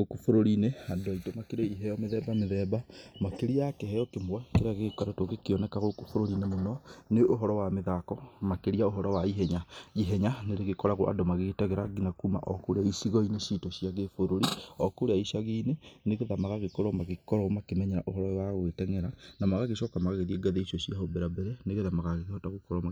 Gũkũ bũrũri-inĩ andũ aitũ makĩrĩ iheo mĩthemba mĩthemba makĩrĩa ya kĩheo kĩmwe kĩrĩa gĩkoretwo gĩkĩoneka gũkũ bũrũri-inĩ mũno nĩ ũhoro wa mĩthako makĩrĩa ũhoro wa ihenya, ihenya nĩ rĩgĩkoragwo andũ magĩgĩtegera o kũma kũrĩa icigo-inĩ citũ cia gĩbũrũri o kũrĩa icagi-inĩ nĩgetha magagĩkorwo magĩkĩmenya ũhoro ũyũ wa gũgĩtenyera na magagĩcoka magagĩthiĩ ngathĩ icio cia haũ mbere nĩgetha magakĩhota gũkorwo